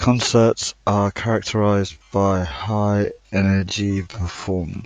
concerts are characterized by high-energy